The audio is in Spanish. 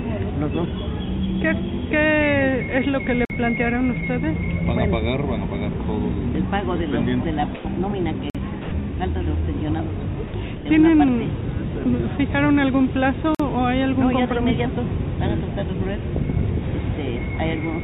los dos. ¿Qué, ¿Qué, es lo que le plantearon ustedes? Van a pagar, van a pagar todo. El pago de, la nómina que falta de los pensionados. ¿Tienen, ¿Fijaron algún plazo o hay algún compromiso? van a tratar de resolver. hay algunos,